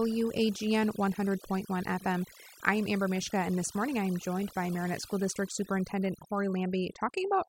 WAGN 100.1 FM. I am Amber Mishka, and this morning I am joined by Marinette School District Superintendent Corey Lambie talking about